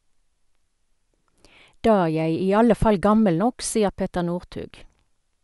Da er jeg i alle fall gammel nok, sier Petter Northug.